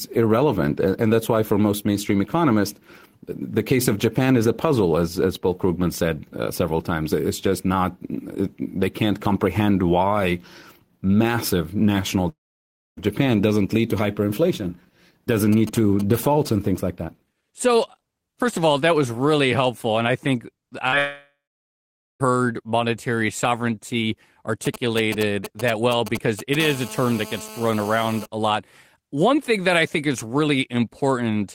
irrelevant, and, and, that's why for most mainstream economists, the case of Japan is a puzzle, as as Paul Krugman said uh, several times. It's just not it, they can't comprehend why massive national Japan doesn't lead to hyperinflation, doesn't lead to defaults and things like that. So. First of all, that was really helpful. And I think I heard monetary sovereignty articulated that well because it is a term that gets thrown around a lot. One thing that I think is really important,